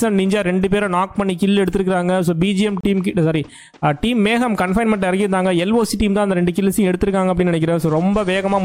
and ninja ரெண்டு பேரும் knock பண்ணி கில் எடுத்திருக்காங்க ஸோ பிஜிஎம் டீம் கிட்ட சாரி டீம் மேகம் கன்ஃபைன்மெண்ட் இறங்கியிருந்தாங்க எல்ஓசி டீம் தான் அந்த ரெண்டு கில்ஸையும் எடுத்திருக்காங்க அப்படின்னு நினைக்கிறேன் ஸோ ரொம்ப வேகமாக